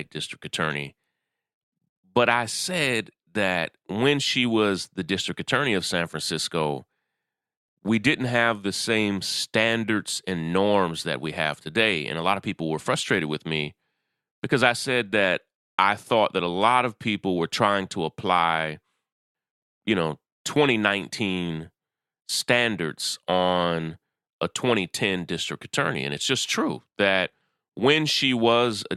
district attorney. But I said that when she was the district attorney of San Francisco, we didn't have the same standards and norms that we have today. And a lot of people were frustrated with me because I said that I thought that a lot of people were trying to apply, you know, 2019 standards on a 2010 district attorney. And it's just true that when she was a